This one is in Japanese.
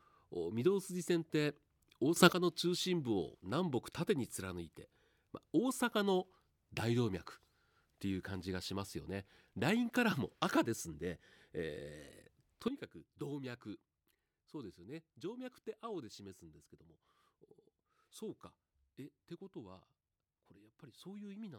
御堂筋線って大阪の中心部を南北縦に貫いて、まあ、大阪の大動脈っていう感じがしますよね。ラインカラーも赤ですんで、えー、とにかく動脈そうですよね静脈って青で示すんですけどもそうかえってことはこれやっぱりそういう意味な